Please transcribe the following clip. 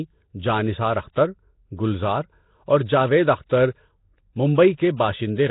جاں نثار اختر، گلزار اور جاوید اختر ممبئی کے باشندے